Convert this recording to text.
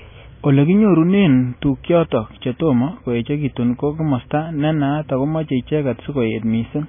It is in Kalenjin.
Olekinyorune tukyotok chetomo koechekitu ko kimosta nenaat ako moche icheket sikoet missing.